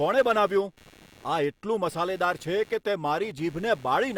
કોણે બનાવ્યું? આ એટલું મસાલેદાર છે કે તે મારી જીભને બાળી